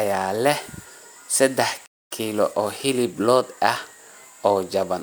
ayaa leh saddex kiilo oo hilib lo'aad ah oo jaban